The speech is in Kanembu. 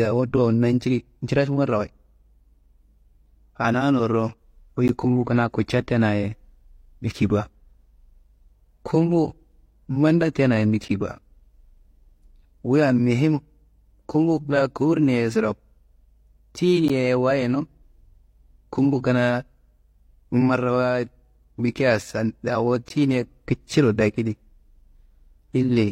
awo do nanjiri njirayi marawayid, ana lorro wuyi gumbu kina kutca tenayi biki ba. Gumbu manda tenayi biki ba, wu almuhim gumbu la kowurunia sirawu, tiyiniayi wayinu, gumbu kina marawayid bikia, awo tiyinia kiciro dakidi, ille